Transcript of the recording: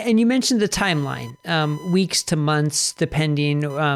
and you mentioned the timeline, um, weeks to months, depending. Um,